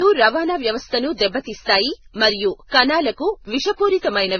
రవాణా వ్యవస్థను దెబ్బతీస్తాయి మరియు కణాలకు విషపూరితమైనవి.